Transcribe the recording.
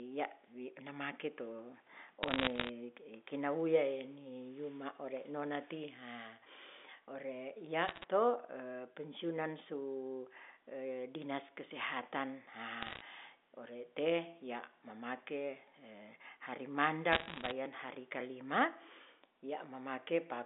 iya namake to one kinawuya ni yuma' ore' nona ti, ore' iya to pensiunan su dinas kesehatan ore' te yak mamake hari mandak bayan hari ka lima ya' mamake